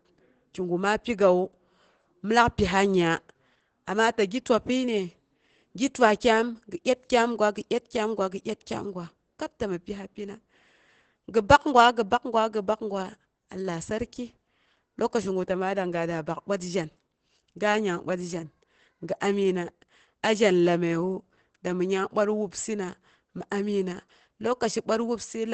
kigu ma pigawu, min lak piha nyaa. Ama ta gi twa pyi nee, gi twa kyaam, gi dyat kyam gwa, gɨ dyat kyaam gwa, kab tami piha pino. Gi bak gwa, gi bak gwa, gi bak gwa, gi bak gwa, gi bak gwaa, allah tsarki, lokaci ta maa dangnga da bak bwat zahna ga ngyanf bwaa zhan gi amigina a zhan laməiwu dam nyang bwat wobsɨna mi amigina lokaci bwat wobsi